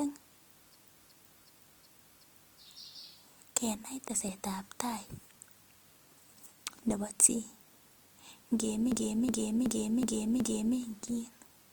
kenai teset ap tai nebo chii ngemenjin